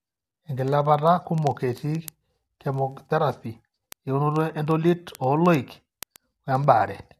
enkilepata kumok ketii chemotherapy, eunoto entolit ooloik, oembaare.